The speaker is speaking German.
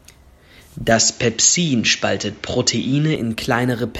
Das Pepsin spaltet Proteine in kleinere